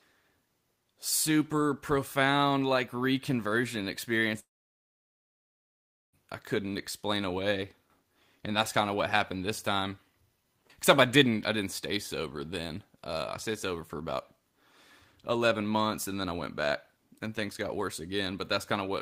super profound like reconversion experiences I couldn't explain away. And that's kind of what happened this time. Except I didn't. I didn't stay sober then. Uh, I stayed sober for about eleven months, and then I went back, and things got worse again. But that's kind of what